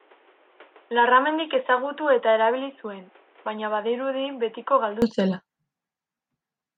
Larramendik ezagutu eta erabili zuen, baina badirudi betiko galdu zela.